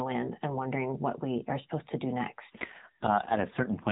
in and wondering what we are supposed to do next. Uh, at a certain point,